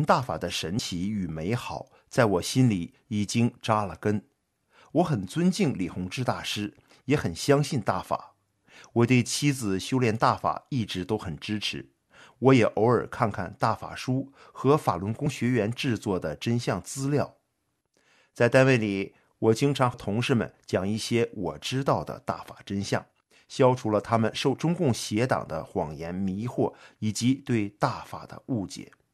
大法的神奇与美好在我心里已经扎了根。我很尊敬李洪志大师，也很相信大法。我对妻子修炼大法一直都很支持，我也偶尔看看大法书和法轮功学员制作的真相资料。在单位里，我经常和同事们讲一些我知道的大法真相。消除了他们受中共邪党的谎言迷惑以及对大法的误解，